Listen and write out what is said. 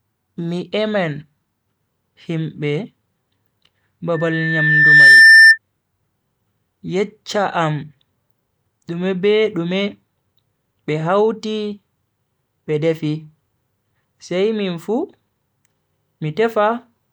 Mi emen himbe babal nyamdu mai yeccha am dume be dume be hauti be defi sai minfu mi tefa